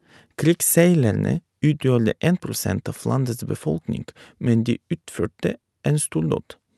Krigsseilerne utgjorde 1 % av landets befolkning, men de utførte en stordåd.